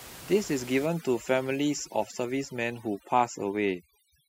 this is given to families of servicemen who pass away